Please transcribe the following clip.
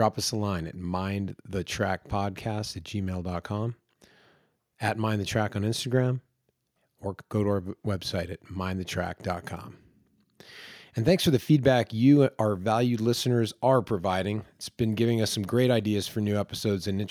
Drop us a line at mindthetrackpodcast at gmail.com, at Mind the Track on Instagram, or go to our website at mindthetrack.com. And thanks for the feedback you, our valued listeners, are providing. It's been giving us some great ideas for new episodes and